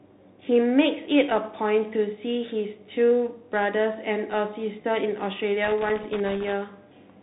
he makes it a point to see his two brothers and a sister in Australia once in a year